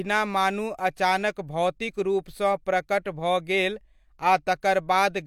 तहिना मानू अचानक भौतिक रूपसँ प्रकट भऽ गेल आ तकर बाद